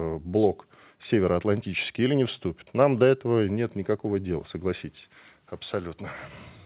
блок североатлантический или не вступят. Нам до этого нет никакого дела, согласитесь. Абсолютно.